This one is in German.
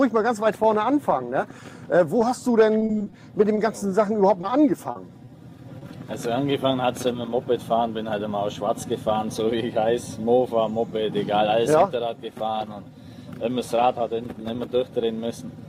ruhig mal ganz weit vorne anfangen. Ne? Äh, wo hast du denn mit den ganzen Sachen überhaupt mal angefangen? Also angefangen hat es ja mit Moped fahren, bin halt immer auch schwarz gefahren, so wie ich heiße, Mofa, Moped, egal, alles ja. Hinterrad gefahren und immer das Rad hat hinten immer durchdrehen müssen.